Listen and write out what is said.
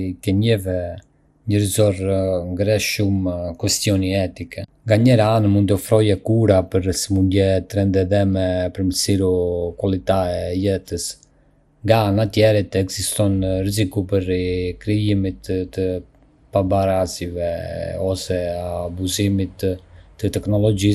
qenieve njerëzore ngre shumë çështje etike. Nga njëra anë, mund të ofrojë kura për sëmundje të rënda edhe me përmirësu qualità e jetës. Nga ana tjetër, ekziston rreziku i krijimit të pabarazive ose abuzimit të teknologjisë